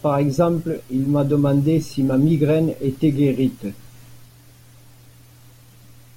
par exemple, il m’a demandé si ma migraine était guérite.